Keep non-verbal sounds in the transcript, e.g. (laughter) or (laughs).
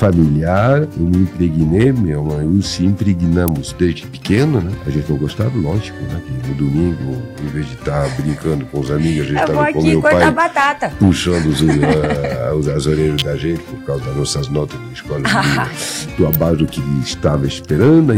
familiar, eu me impregnei, minha mãe, eu se impregnamos desde pequeno, né? A gente não gostava, lógico, né? Que no domingo, em vez de estar tá brincando com os amigos, a gente estava com meu pai batata. puxando os, uh, os azoreiros da gente por causa das nossas notas de escola (laughs) do, abaixo do que estava esperando,